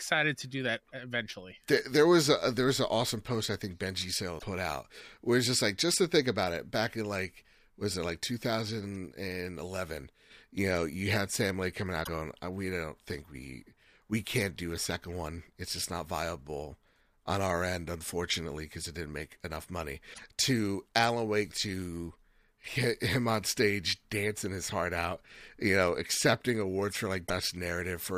excited to do that eventually. There, there was a, there was an awesome post I think Benji Sales put out where it's just like just to think about it back in like was it like 2011 you know you had sam lake coming out going uh, we don't think we we can't do a second one it's just not viable on our end, unfortunately, because it didn't make enough money, to Alan Wake to get him on stage dancing his heart out, you know, accepting awards for like best narrative for